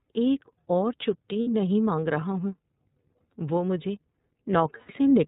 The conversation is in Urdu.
ایک اور چھٹی نہیں مانگ رہا ہوں۔ وہ مجھے نوکری سے نکال